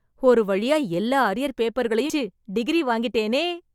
ஒரு வழியா எல்லா அரியர் பேப்பர்களயும் முடிச்சு, டிகிரி வாங்கிட்டேனே...